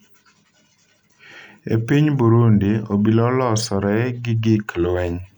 E piny Burundi, obila olosore gi gik lweny.